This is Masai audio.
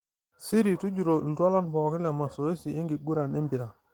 siri tujuto iltualan pooki lemasoesi enkiguran empira